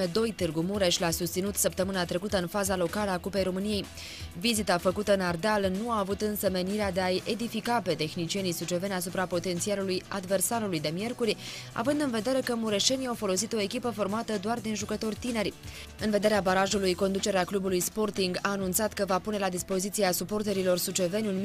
Târgu Mureș l-a susținut săptămâna trecută în faza locală a Cupei României. Vizita făcută în Ardeal nu a avut însă menirea de a-i edifica pe tehnicienii suceveni asupra potențialului adversarului de miercuri, având în vedere că mureșenii au folosit o echipă formată doar din jucători tineri. În vederea barajului, conducerea clubului Sporting a anunțat anunțat că va pune la dispoziția suporterilor suceveni un